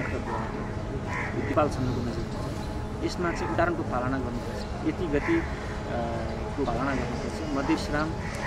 अख्तर दिक्पाल छन्दको नजिक यसमा चाहिँ उच्चारणको पालना गर्नुपर्छ यति गति को पालना गर्नुपर्छ मध्य विश्रामको